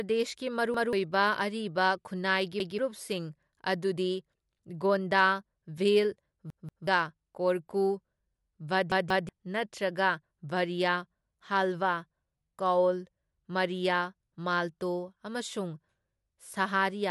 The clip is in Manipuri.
ꯄ꯭ꯔꯗꯦꯁꯀꯤ ꯃꯔꯨꯑꯣꯏꯕ ꯑꯔꯤꯕ ꯈꯨꯟꯅꯥꯏꯒꯤ ꯐꯨꯔꯨꯞꯁꯤꯡ ꯑꯗꯨꯗꯤ ꯒꯣꯟꯗ, ꯚꯤꯜ, ꯕꯥꯏꯒꯥ, ꯀꯣꯔꯀꯨ, ꯚꯗꯤꯌꯥ ꯅꯠꯇ꯭ꯔꯒ ꯚꯔꯤꯌꯥ, ꯍꯥꯜꯕꯥ, ꯀꯧꯜ, ꯃꯔꯤꯌꯥ, ꯃꯥꯜꯇꯣ ꯑꯃꯁꯨꯡ ꯁꯥꯍꯥꯔꯤꯌꯥꯅꯤ꯫